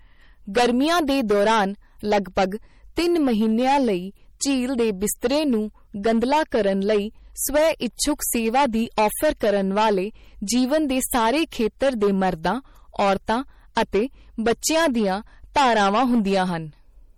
ਗਰਮੀਆਂ ਦੇ ਦੌਰਾਨ, ਲਗਪਗ ਤਿੰਨ ਮਹੀਨਿਆਂ ਲਈ ਝੀਲ ਦੇ ਬਿਸਤਰੇ ਨੂੰ ਗੰਧਲਾ ਕਰਨ ਲਈ ਸਵੈਇੱਛੁਕ ਸੇਵਾ ਦੀ ਔਫ਼ਰ ਕਰਨ ਵਾਲੇ ਜੀਵਨ ਦੇ ਸਾਰੇ ਖੇਤਰ ਦੇ ਮਰਦਾਂ, ਔਰਤਾਂ ਅਤੇ ਬੱਚਿਆਂ ਦੀਆਂ ਧਾਰਾਵਾਂ ਹੁੰਦੀਆਂ ਹਨ।